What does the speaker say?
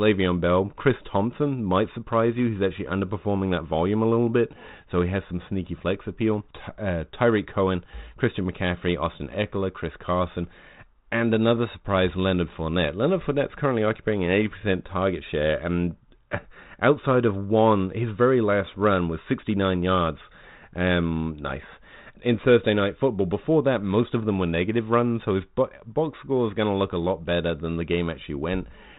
Le'Veon Bell, Chris Thompson might surprise you. He's actually underperforming that volume a little bit. So he has some sneaky flex appeal. Tyree uh, Tarik Cohen, Christian McCaffrey, Austin Ekeler, Chris Carson, and another surprise, Leonard Fournette. Leonard Fournette's currently occupying an 80% target share, and outside of one, his very last run was 69 yards. Um, nice in Thursday night football. Before that, most of them were negative runs, so his box score is going to look a lot better than the game actually went.